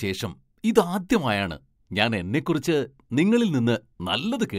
ഇതാദ്യമായാണ് ഞാൻ എന്നെക്കുറിച്ച് നിങ്ങളിൽ നിന്ന് നല്ലത്